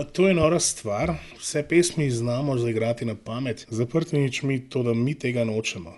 To je nora stvar, vse pesmi znamo zaigrati na pamet, z zaprtimi očmi, toda mi tega nočemo.